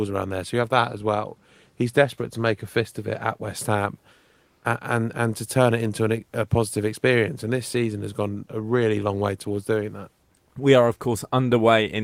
around there. So you have that as well. He's desperate to make a fist of it at West Ham, and and to turn it into an, a positive experience. And this season has gone a really long way towards doing that. We are, of course, underway in